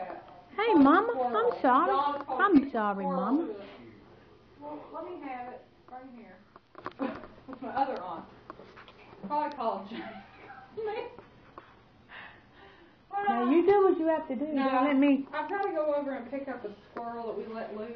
that. Hey, Mama. I'm sorry. I'm sorry, Mama. Well, let me have it right here. With my other aunt. Probably call Jay. you do what you have to do. No, let me. I've got to go over and pick up a squirrel that we let loose